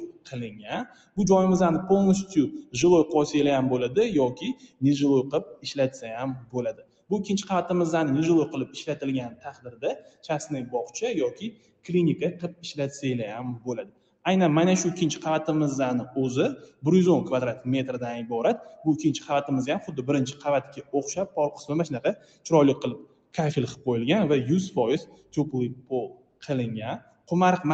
qilingan bu joyimizni полностью жилой olsanglar ham bo'ladi yoki нежилой qilib ishlatsa ham bo'ladi bu ikkinchi qavatimizni нежилой qilib ishlatilgan taqdirda частный bog'cha yoki klinika qilib ishlatsanglar ham bo'ladi aynan mana shu ikkinchi qavatimizni o'zi o'zi bir yuz o'n kvadrat metrdan iborat bu ikkinchi qavatimiz ham xuddi birinchi qavatga o'xshab pol qismi mana shunaqa chiroyli qilib kafel qilib qo'yilgan va yuz foiz теплый пол qilingan qumariq